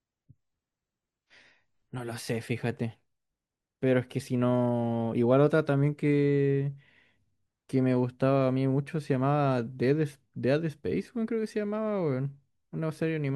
no lo sé, fíjate. Pero es que si no, igual otra también que, que me gustaba a mí mucho se llamaba Dead, Es- Dead Space, weón, creo que se llamaba, weón. Una serie animada